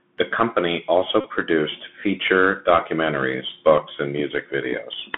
The company also produced feature documentaries, books and music videos.